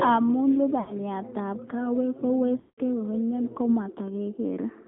Amu lubaniatab kawek kowekse kokakinya ,komakat kekere